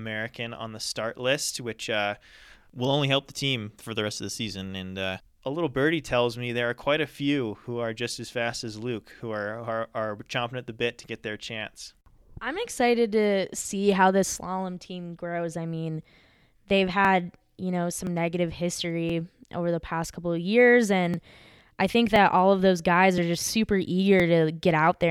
American on the start list, which uh, will only help the team for the rest of the season. And uh, a little birdie tells me there are quite a few who are just as fast as Luke, who are, are, are chomping at the bit to get their chance. I'm excited to see how this slalom team grows. I mean, they've had, you know, some negative history over the past couple of years and I think that all of those guys are just super eager to get out there